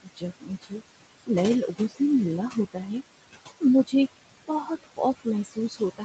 جب مجھے نئے لوگوں سے ملنا ہوتا ہے تو مجھے بہت خوف محسوس ہوتا ہے۔